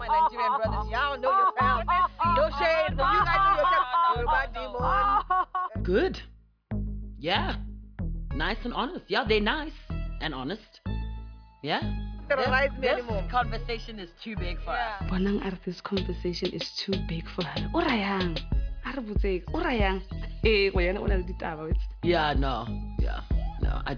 my Nigerian brothers. Y'all know yourselves. No shame. you guys know yourself. Yoruba demon. Good. Yeah. Nice and honest. Yeah, they're nice and honest. Yeah. This, this conversation is too big for yeah. us. Bonang Earth, this conversation is too big for her. Orayang. Orayang. Yeah, no. Yeah. No. I